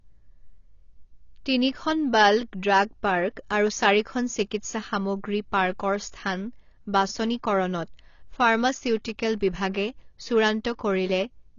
তিনিখন bulk drug park আৰু চাৰিখন চিকিৎসা সামগ্ৰী পাৰ্কৰ স্থান বাচনিকৰণত ফাৰ্মাচিউটিকেল বিভাগে চূড়ান্ত কৰিলে